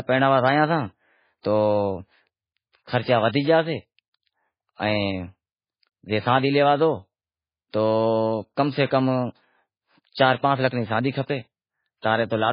پرنڑائیڑ زایاسیں تو خرچا ودھی گیا سے جے سادی لیا تو کم سے کم چار پانچ لاکھ ری ساددی کھپت تاں رے تو لاڈو